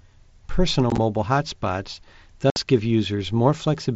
Personal mobile hotspots thus give users more flexibility